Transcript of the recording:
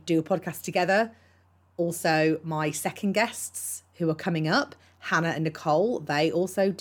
do a podcast together. Also, my second guests who are coming up, Hannah and Nicole, they also